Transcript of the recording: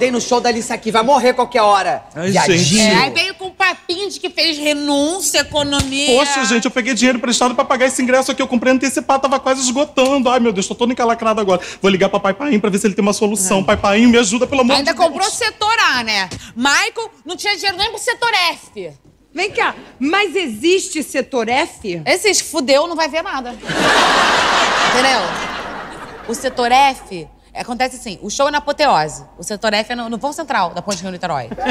ir no show da Lissa aqui. Vai morrer qualquer hora. Ai, gente. É, aí veio com Martins que fez renúncia economia. Poxa, gente, eu peguei dinheiro prestado para pagar esse ingresso aqui. Eu comprei antecipado, tava quase esgotando. Ai, meu Deus, tô todo encalacrado agora. Vou ligar pra Pai Paim pra ver se ele tem uma solução. Ai. Pai Paim, me ajuda, pelo amor Ainda de Deus. Ainda comprou setor A, né? Michael não tinha dinheiro nem pro setor F. Vem cá, mas existe setor F? Existe. Fudeu, não vai ver nada. Entendeu? O setor F acontece assim: o show é na apoteose, o setor F é no, no central da Ponte Rio Niterói.